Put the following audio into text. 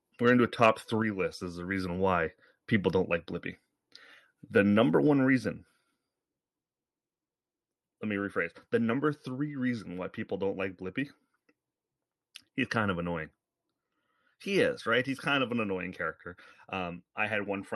We're going to do a top three list. is the reason why people don't like Blippi. The number one reason, let me rephrase the number three reason why people don't like Blippi, he's kind of annoying. He is, right? He's kind of an annoying character. Um, I had one friend